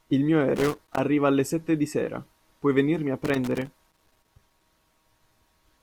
Il mio aereo arriva alle sette di sera, puoi venirmi a prendere?